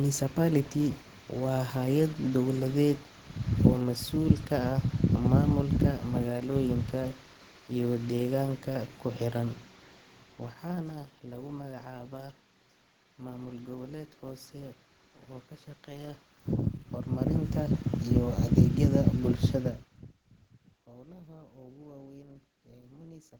Municipality waa hay’ad dowladeed oo mas’uul ka ah maamulka magaalooyinka iyo deegaanka ku xeeran, waxaana lagu magacaabaa maamul goboleed hoose oo ka shaqeeya horumarinta iyo adeegyada bulshada. Hawlaha ugu waaweyn ee